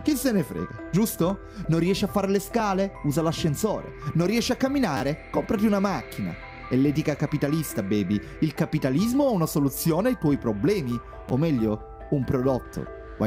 Chi se ne frega, giusto? Non riesci a fare le scale? Usa l'ascensore. Non riesci a camminare? Comprati una macchina. È l'etica capitalista, baby. Il capitalismo è una soluzione ai tuoi problemi, o meglio, un prodotto. Vai